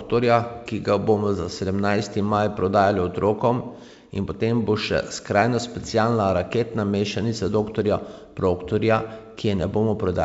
Proktorja, ki ga bomo za sedemnajsti maj prodajali otrokom In potem bo še Skrajno Specialna Raketna Mešanica Doktorja Proktorja, ki je ne bomo